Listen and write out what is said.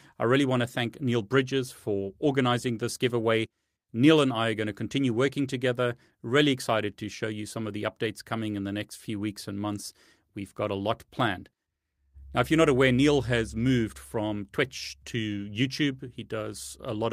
I really want to thank Neal Bridges for organizing this giveaway. Neal and I are going to continue working together. Really excited to show you some of the updates coming in the next few weeks and months. We've got a lot planned. Now, if you're not aware, Neal has moved from Twitch to YouTube. He does a lot